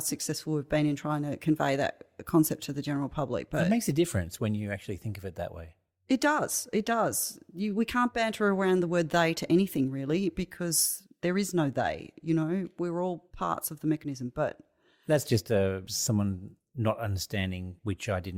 successful we've been in trying to convey that concept to the general public, but it makes a difference when you actually think of it that way. It does. It does. You, we can't banter around the word they to anything really because there is no they. You know, we're all parts of the mechanism. But that's just uh, someone not understanding, which I didn't